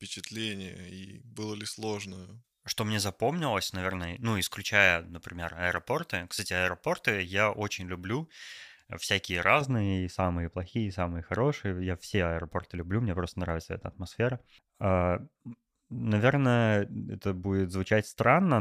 впечатления, и было ли сложно? Что мне запомнилось, наверное, ну, исключая, например, аэропорты. Кстати, аэропорты я очень люблю всякие разные, и самые плохие, и самые хорошие. Я все аэропорты люблю, мне просто нравится эта атмосфера. А, наверное, это будет звучать странно,